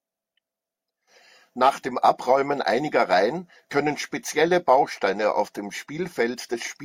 Nach dem Abräumen einiger Reihen können spezielle Bausteine auf dem Spielfeld des